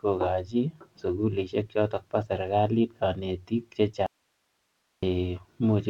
kokochi sukulisiek chotok bo serikalit kanetik chechang', imuchi